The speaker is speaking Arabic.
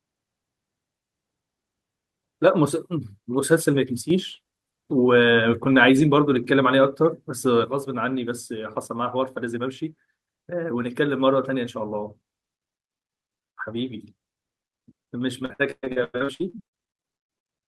لا مس... مسلسل ما يتنسيش وكنا عايزين برضو نتكلم عليه اكتر بس غصب عني بس حصل معايا حوار فلازم امشي آه، ونتكلم مره تانية ان شاء الله حبيبي مش محتاج حاجه قبل ما امشي